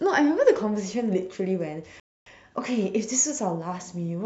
no I remember the conversation literally went okay if this is our last meal